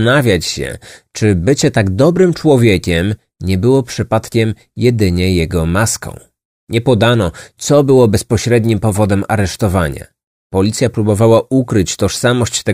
zastanawiać się, czy bycie tak dobrym człowiekiem nie było przypadkiem jedynie jego maską. Nie podano, co było bezpośrednim powodem aresztowania. Policja próbowała ukryć tożsamość tego